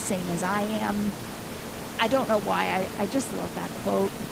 sane as I am. I don't know why I I just love that quote.